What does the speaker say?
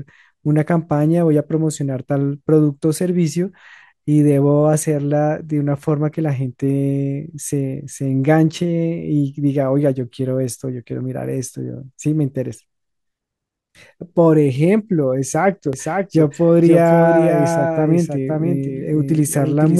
una campaña, voy a promocionar tal producto o servicio y debo hacerla de una forma que la gente se, se enganche y diga, oiga, yo quiero esto, yo quiero mirar esto, yo, sí, me interesa. Por ejemplo, exacto. Yo podría exactamente eh, utilizar la